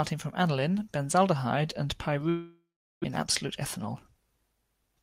from anilin, benzaldehyde and pyruvic in absolute ethanol.